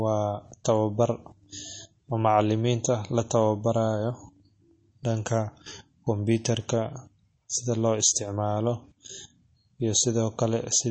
waa tababar macaliminta la tababaraayo sida loo isticmaalo iyo sida wax